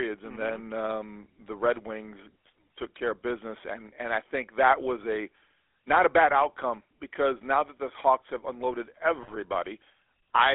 and mm-hmm. then um, the Red Wings t- took care of business, and and I think that was a not a bad outcome because now that the Hawks have unloaded everybody,